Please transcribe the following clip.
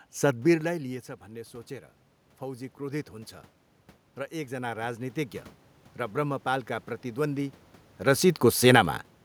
सतवीरलाई लिएछ भन्ने सोचेर, फौजी क्रोधित हुन्छ र एकजना राजनीतिज्ञ र ब्रह्मपालका प्रतिद्वन्द्वी रसिदको सेनामा